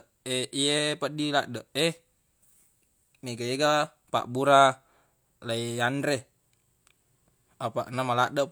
ye feddi laddeq e mega-ega pabbura leiyanre afaq na maladdeq